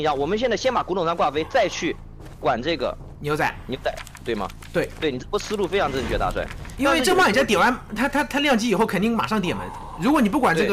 枪。我们现在先把古董商挂飞，再去管这个牛仔，牛仔对吗？对对，你这波思路非常正确，大帅。因为这冒险家点完他他他亮机以后，肯定马上点门。如果你不管这